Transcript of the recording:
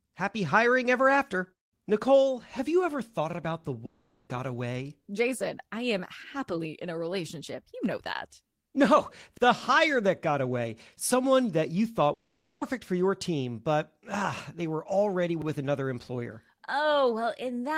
Happy hiring ever after. Nicole, have you ever thought about the one got away? Jason, I am happily in a relationship. You know that. No, the hire that got away. Someone that you thought perfect for your team, but ah, they were already with another employer. Oh, well, in